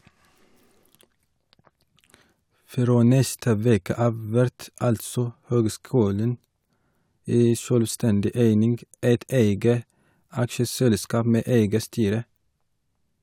Frå neste veke av vert altså høgskulen ei sjølvstendig eining, eit eige aksjeselskap med eige styre.